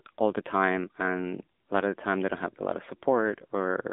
all the time, and a lot of the time they don't have a lot of support or